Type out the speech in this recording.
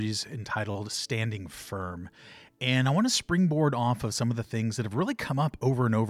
entitled Standing Firm. And I want to springboard off of some of the things that have really come up over and over